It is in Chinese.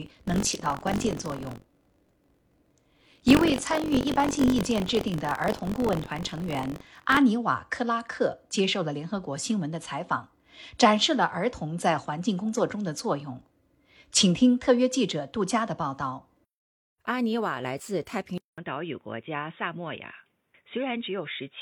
能起到关键作用。一位参与一般性意见制定的儿童顾问团成员阿尼瓦·克拉克接受了联合国新闻的采访，展示了儿童在环境工作中的作用。请听特约记者杜佳的报道。阿尼瓦来自太平洋岛屿国家萨摩亚。虽然只有十七